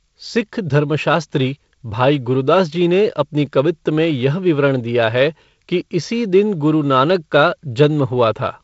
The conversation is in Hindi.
सिक्ख धर्मशास्त्री भाई गुरदास जी ने अपनी कबित्त में यह विवरण दिया है कि इसी दिन गुरु नानक का जन्म हुआ था।